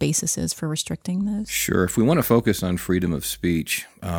basis is for restricting those? Sure. If we want to focus on freedom of speech,